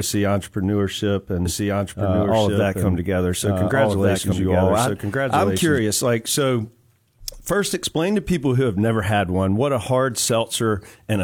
see entrepreneurship and uh, all of that come together. So congratulations, you all. I I'm curious. Like so, first explain to people who have never had one what a hard seltzer and a